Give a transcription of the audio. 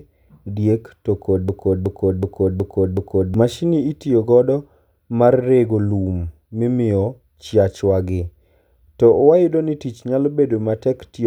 diek to kod Masin ni itiyogodo mar rego lum mimiyo chiach wagi. To wayudo ni tich nyalobedo matek tiyo